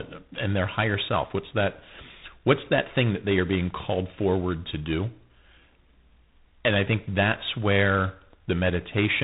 it, and their higher self. What's that what's that thing that they are being called forward to do? And I think that's where the meditation